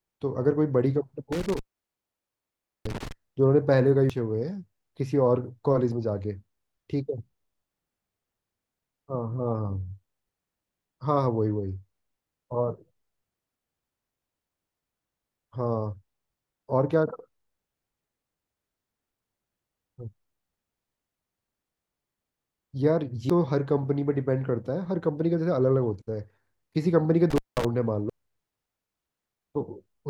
तो अगर कोई बड़ी कंपनी जो उन्होंने पहले कभी पूछे हुए हैं किसी और कॉलेज में जाके ठीक है हाँ हाँ हाँ हाँ हाँ वही वही और हाँ और क्या यार तो हर कंपनी पे डिपेंड करता है हर कंपनी का जैसे अलग अलग होता है किसी कंपनी के राउंड है मान तो